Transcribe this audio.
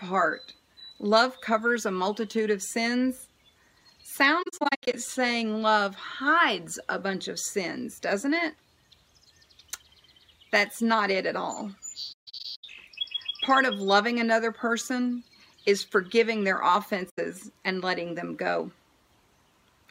part, love covers a multitude of sins, sounds like it's saying love hides a bunch of sins, doesn't it? That's not it at all part of loving another person is forgiving their offenses and letting them go.